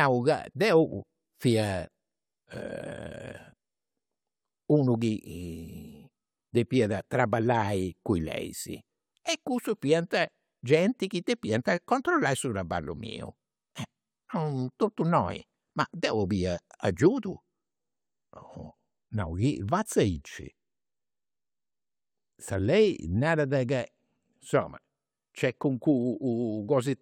nau ca deu fia unu chi traballai cun i' leis e cussus fiant genti chi depiant controllai su traballu miu. Totu innoi. Ma deu 'olia agiudu, nau, chi fatzu aici, sa lei narat chi nc'est calincuna cositedda